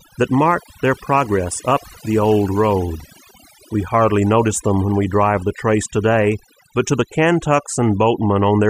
that marked their progress up the old road. We hardly notice them when we drive the trace today, but to the Kaintucks and boatmen on their